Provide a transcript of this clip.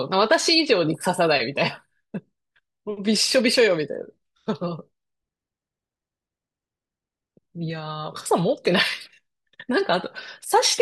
私以上に刺さない、みたいな。もうびっしょびしょよ、みたいな。いやー、傘持ってない。なんか、あと、刺して